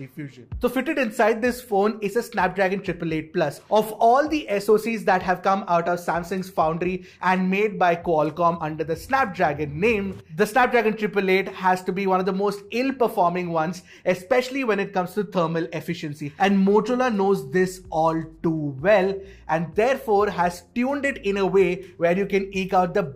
Fusion. So fitted inside this phone is a Snapdragon 888 Plus. Of all the SoCs that have come out of Samsung's foundry and made by Qualcomm under the Snapdragon name, the Snapdragon 888 has to be one of the most ill-performing ones, especially when it comes to thermal efficiency. And Motorola knows this all too well and therefore has tuned it in a way where you can eke out the